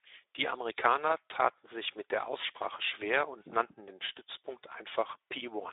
Die Amerikaner taten sich mit der Aussprache schwer und nannten den Stützpunkt einfach „P-One“.